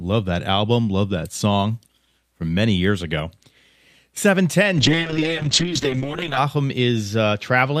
Love that album. Love that song from many years ago. 710 JM in the AM Tuesday morning. Nahum is uh, traveling